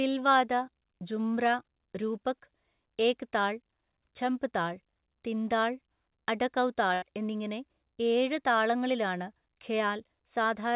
തില്‍വാദ, ജുമ്ര, രൂപക്, ഏക് താൾ, ഝപ്താള്‍, തിന്താള്‍, അഡകൗതാള്‍ എന്നിങ്ങനെ ഏഴ് താളങ്ങളിലാണ് ഖയാല്‍